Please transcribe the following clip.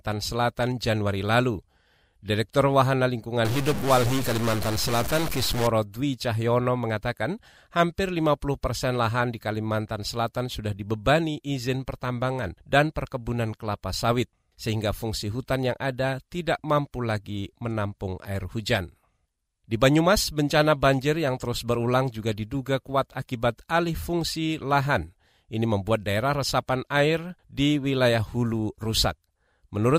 Selatan Januari lalu. Direktur Wahana Lingkungan Hidup Walhi Kalimantan Selatan Kisworo Dwi Cahyono mengatakan hampir 50 persen lahan di Kalimantan Selatan sudah dibebani izin pertambangan dan perkebunan kelapa sawit sehingga fungsi hutan yang ada tidak mampu lagi menampung air hujan. Di Banyumas, bencana banjir yang terus berulang juga diduga kuat akibat alih fungsi lahan. Ini membuat daerah resapan air di wilayah hulu rusak. Menurut